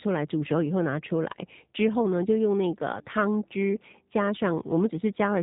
出来煮熟以后拿出来，之后呢就用那个汤汁加上，我们只是加了